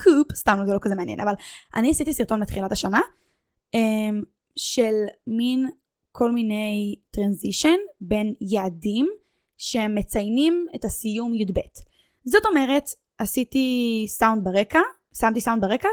סקופ, סתם לא, זה לא כזה מעניין, אבל אני עשיתי סרטון מתחילת השנה, אמ, של מין כל מיני טרנזישן בין יעדים שמציינים את הסיום י"ב. זאת אומרת, עשיתי סאונד ברקע, שמתי סאונד ברקע